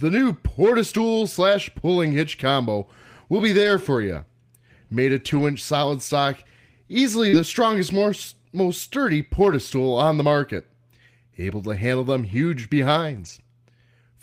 the new Porta Stool slash pulling hitch combo, will be there for you. Made of 2 inch solid stock, easily the strongest, most, most sturdy Porta Stool on the market able to handle them huge behinds.